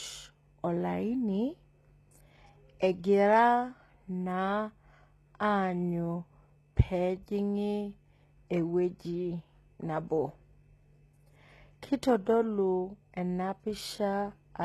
olaini ,egira naa anyu pee ejingi eweji nabo. kitodolu ena pisha